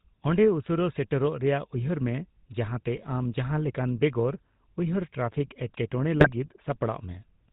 ᱚᱸᱰᱮ ᱩᱥᱟᱹᱨᱟ ᱥᱮᱴᱮᱨᱚᱜ ᱨᱮᱭᱟᱜ ᱩᱭᱦᱟᱹᱨ ᱢᱮ ᱡᱟᱦᱟᱸᱛᱮ ᱟᱢ ᱡᱟᱦᱟᱸᱞᱮᱠᱟᱱ ᱵᱮᱜᱚᱨ ᱩᱭᱦᱟᱹᱨ ᱴᱨᱟᱯᱷᱤᱠ ᱮᱴᱠᱮᱴᱚᱬᱮ ᱞᱟᱹᱜᱤᱫ ᱥᱟᱯᱲᱟᱜ ᱢᱮ ᱾